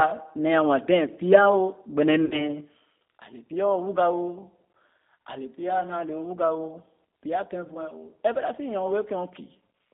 nee a nwa-dɛɛ pya o gbene a le pya o wuga o ale pya a naale o wuga o pya kén buɛ ɛrɛba si nyor-ue kén o